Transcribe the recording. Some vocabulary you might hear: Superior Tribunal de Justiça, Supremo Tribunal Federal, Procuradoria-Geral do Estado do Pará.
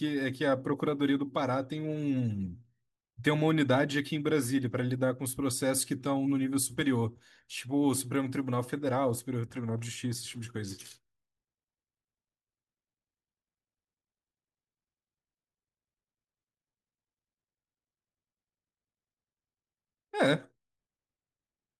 que, é que a Procuradoria do Pará tem um. tem uma unidade aqui em Brasília para lidar com os processos que estão no nível superior, tipo o Supremo Tribunal Federal, o Superior Tribunal de Justiça, esse tipo de coisa. É,